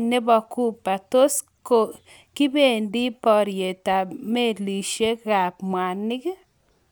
nebo Ghuba:Tos kibendi boryetab melisiekab mwanik?